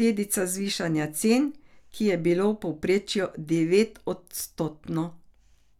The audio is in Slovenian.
posledica zvišanja cen, ki je bilo v povprečju devetodstotno.